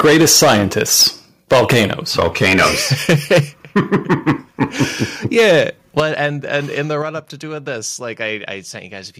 greatest scientists, volcanoes. Volcanoes. yeah. Well, and and in the run up to doing this, like I, I sent you guys a few